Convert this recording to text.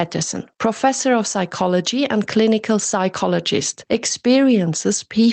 Peterson, professor of psychology and clinical psychologist, experiences